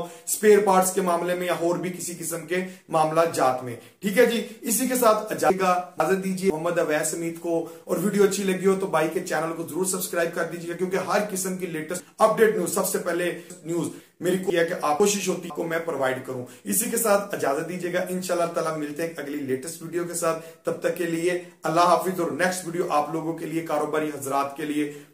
spare parts के मामले में या और भी किसी किस्म के मामला जात में ठीक है जी इसी के साथ इजाजत दीजिएगा मोहम्मद अवैस समीत को और वीडियो अच्छी लगी हो तो बाई के चैनल को जरूर सब्सक्राइब कर दीजिएगा क्योंकि हर किस्म की लेटेस्ट न्यूज अपडेट न्यूज सबसे पहले मेरी कोशिश होती है कि आपको मैं प्रोवाइड करूं इसी के साथ इजाजत दीजिएगा इनशाला तला मिलते हैं अगली लेटेस्ट वीडियो के साथ तब तक के लिए अल्लाह हाफिज और नेक्स्ट वीडियो आप लोगों के लिए कारोबारी हजरात के लिए